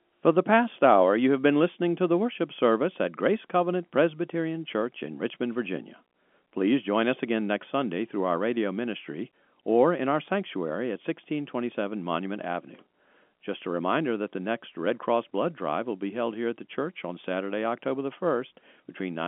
For the past hour, you have been listening to the worship service at Grace Covenant Presbyterian Church in Richmond, Virginia. Please join us again next Sunday through our radio ministry or in our sanctuary at 1627 Monument Avenue. Just a reminder that the next Red Cross blood drive will be held here at the church on Saturday, October the 1st, between 9